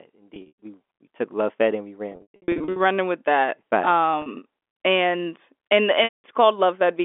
indeed. We we took love fed and we ran with it. We we running with that. Um and and and it's called love fed